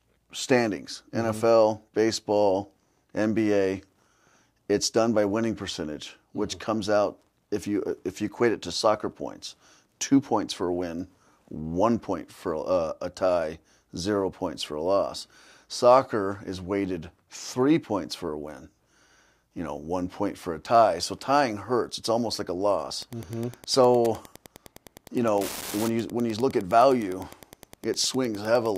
standings mm-hmm. NFL, baseball, NBA. It's done by winning percentage, which mm-hmm. comes out if you if you equate it to soccer points, two points for a win, one point for a, a tie, zero points for a loss. Soccer is weighted three points for a win, you know, one point for a tie. So tying hurts. It's almost like a loss. Mm-hmm. So, you know, when you when you look at value, it swings heavily